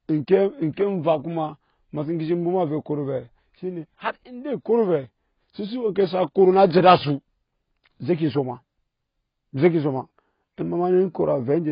kuma onke envakuma ema sen disi bwoma ave ekoro ave shine har inde ekoro ove se si we je koro na te ede asu zeki ensokma, zeki ensok ma emama ne koro avɛ